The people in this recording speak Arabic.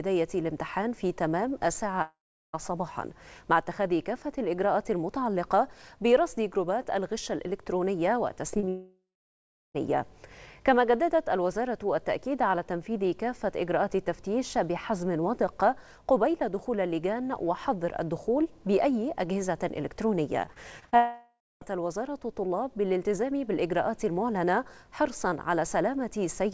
لبداية الامتحان في تمام الساعة صباحا مع اتخاذ كافة الإجراءات المتعلقة برصد جروبات الغش الإلكترونية وتسليمها المعنية كما جددت الوزارة التأكيد على تنفيذ كافة إجراءات التفتيش بحزم ودقة قبيل دخول اللجان وحظر الدخول بأي أجهزة إلكترونية هذا الوزارة الطلاب بالالتزام بالإجراءات المعلنة حرصا على سلامة سير